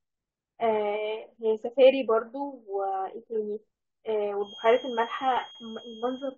آه، هي سفاري برضو وايه تاني آه، والبحيرات المالحة الم- المنظر